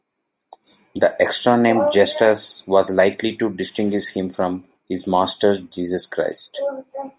The extra name "Justus" was likely to distinguish him from his Master, Jesus Christ.